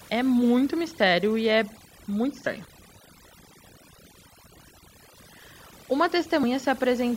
É muito mistério e é muito estranho. Uma testemunha se apresentou